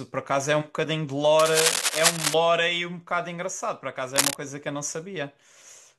por acaso é um bocadinho de lore. É um lore aí um bocado engraçado. Por acaso é uma coisa que eu não sabia.